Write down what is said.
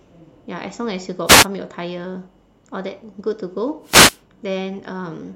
ya as long as you got pump your tyre all that good to go then um